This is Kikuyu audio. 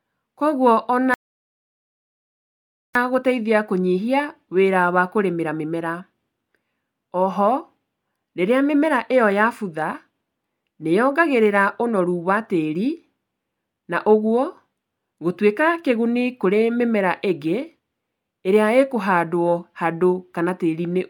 kogwo ona gũteithia kũnyihia wĩra wa kũrĩmĩra mĩmera. Oho rĩrĩa mĩmera ĩyo yabutha, nĩyongagĩrĩra ũnoru wa tĩĩri, na ũgwo gũtuĩka kĩguni kũrĩ mĩmera ĩngĩ ĩrĩa ĩkũhandwo handũ kana tĩĩri-inĩ